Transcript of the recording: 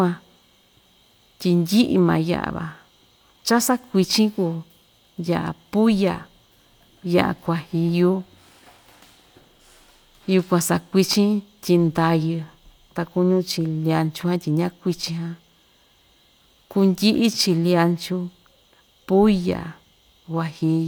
yukuan tyi ndyi'i maa ya'a va cha‑sakuichin kuu ya'a pulla ya'a kuajillu, yukuan sakuichin tyi ndayɨ ta kuñun chili anchu jan tyi ñakuichin jan kundyi'i chili anchu, pulla, guajillu,